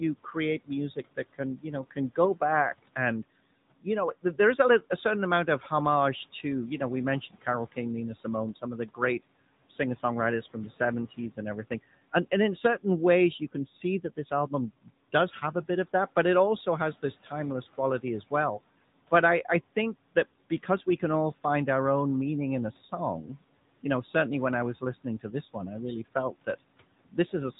you create music that can you know can go back and you know, there's a, a, certain amount of homage to, you know, we mentioned Carole King, Nina Simone, some of the great singer songwriters from the 70s and everything. And, and in certain ways, you can see that this album does have a bit of that, but it also has this timeless quality as well. But I, I think that because we can all find our own meaning in a song, you know, certainly when I was listening to this one, I really felt that this is a